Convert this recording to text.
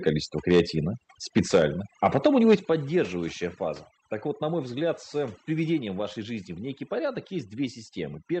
количество креатина специально, а потом у него есть поддерживающая фаза. Так вот, на мой взгляд, с приведением вашей жизни в некий порядок есть две системы.